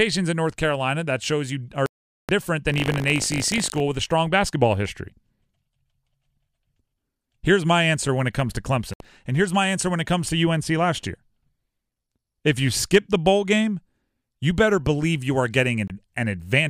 in North Carolina that shows you are different than even an ACC school with a strong basketball history. Here's my answer when it comes to Clemson, and here's my answer when it comes to UNC last year. If you skip the bowl game, you better believe you are getting an, an advantage